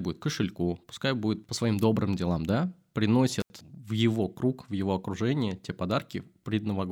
будет кошельку, пускай будет по своим добрым делам, да, приносят в его круг, в его окружение те подарки предновогоднее